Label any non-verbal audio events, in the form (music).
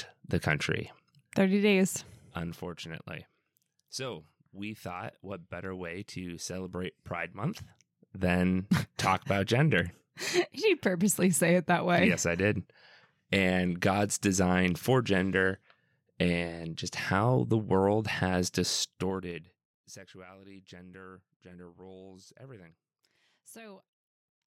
the country. 30 days. Unfortunately. So, we thought what better way to celebrate Pride Month than (laughs) talk about gender. you (laughs) purposely say it that way. Yes, I did. And God's design for gender and just how the world has distorted sexuality, gender, gender roles, everything. So